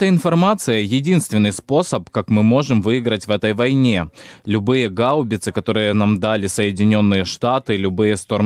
информация — единственный способ, как мы можем выиграть в этой войне. Любые гаубицы, которые нам дали Соединенные Штаты, любые Storm